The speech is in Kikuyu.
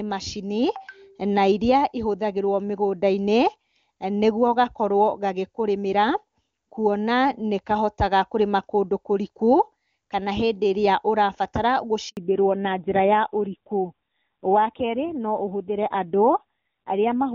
macini na iria ihũthagĩrwo mĩgũnda-inĩ nĩguo gakorwo ga gĩkũrĩmĩra kuona nĩ kahotaga kũrĩma kũndũ kũriku kana hĩndĩ ĩrĩa ũrabatara gũcimbĩrwo na njĩra ya ũriku. Wa kerĩ nó ũhũthĩre andũ arĩa